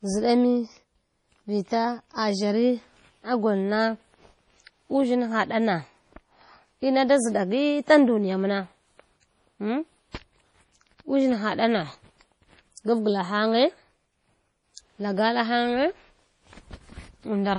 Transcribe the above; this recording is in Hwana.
ʒɗami vila aʒshari agolna uʒshinaɗana ina da ʒɗagitan duniya mna mi uʒshinhaɗana gawgla hange lagala hange